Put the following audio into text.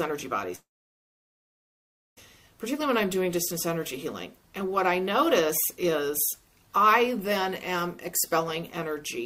energy bodies Particularly when I'm doing distance energy healing. And what I notice is I then am expelling energy